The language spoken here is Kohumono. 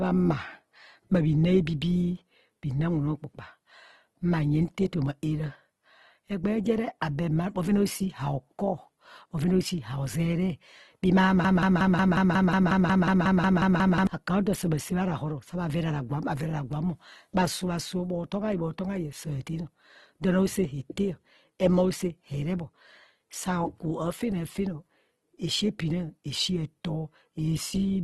bha maa, mma bhina abibii, bhi na wunu kpukpa maa nyeng nta etoma araa, egbee je re abee mma, bhoven aoshi haoko, bhoven aoshi haozeree bhimamai aka odo saa bhaa sạạ bha rahoro bha veraa ragwon mo bha vera ragwa mo bha suui bhei suu bho to gai o bho togai saa tạạn o, don a sạạ ha taa o emaosaa hee rep o. Saa ku afanafen o. ashei ọpinaa ashii etọọ ashii